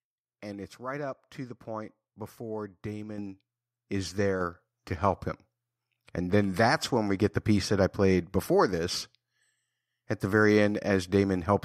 And it's right up to the point before Daemon is there to help him. And then that's when we get the piece that I played before this at the very end as Daemon helps